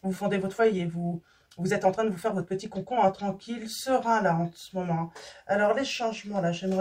Vous fondez votre foyer, vous, vous êtes en train de vous faire votre petit cocon, hein, tranquille, serein là en ce moment. Alors les changements là, j'aimerais